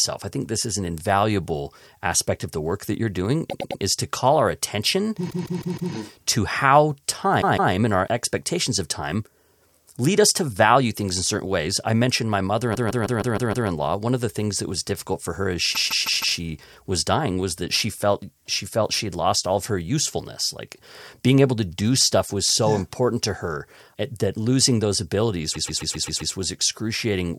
itself. I think this is an invaluable aspect of the work that you're doing is to call our attention mm-hmm. to how time and our expectations of time lead us to value things in certain ways. I mentioned my mother-in-law. One of the things that was difficult for her as she was dying was that she felt she felt she had lost all of her usefulness. Like being able to do stuff was so yeah. important to her eh, that losing those abilities was excruciating